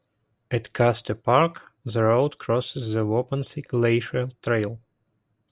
At Custer Park, the route crosses the Wauponsee Glacial Trail.